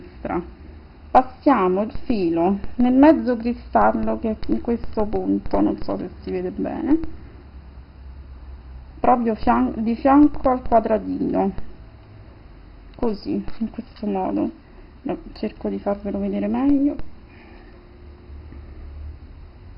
sinistra passiamo il filo nel mezzo cristallo che è in questo punto non so se si vede bene proprio fian di fianco al quadratino così in questo modo cerco di farvelo vedere meglio